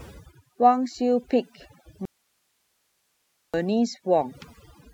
Wang Sui Pick Bernice Wong